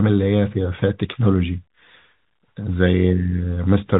اللي هي فيها فيها تكنولوجي زي مستر